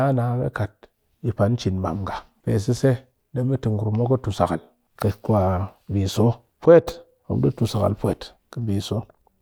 da na be di pan chin bam nga pe sese du mu te ngurum mop po tu sakal pwet ka mbiso